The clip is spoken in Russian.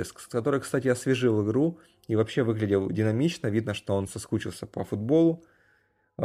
который, кстати, освежил игру и вообще выглядел динамично. Видно, что он соскучился по футболу. А,